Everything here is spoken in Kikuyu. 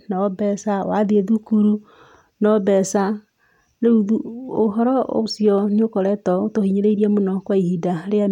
no mbeca, wathiĩ thukuru, no mbeca. Rĩu ũhoro ũcio nĩ ũkoretwo ũtũhinyĩrĩirie mũno kwa ihinda rĩa